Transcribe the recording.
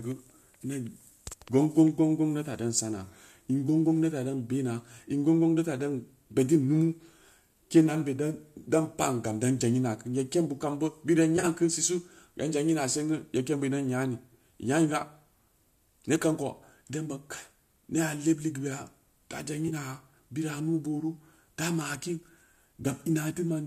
gu, nee gong gong gong gong na taa sana, in gong gong na taa dan bena, in gang gang na taa dan beddin lumu, keen ambe dan dan pa’n gam dan zangima, neg keen bid kamgu bid yai nyakin sisu, dan zangina singu, yeb keem bid dam dan ban kai, nea lev liga yaa, da zamginaya bira nuu-booru, da maa kiin, gab ina teu ma’n